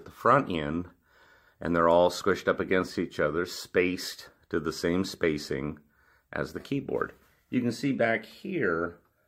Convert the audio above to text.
the front end and they're all squished up against each other, spaced to the same spacing as the keyboard. You can see back here